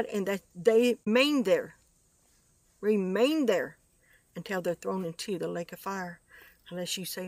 and that they remain there. Remain there until they're thrown into the lake of fire, unless you say